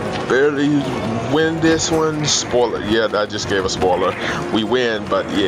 barely win this one. Spoiler. Yeah, I just gave a spoiler. We win, but